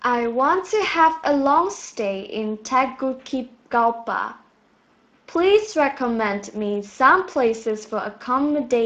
I want to have a long stay in Tegucigalpa please recommend me some places for accommodation